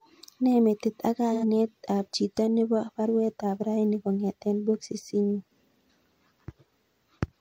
Ne metit ak kainet ab chito nebo baruet ab raini kongeten boxisinyun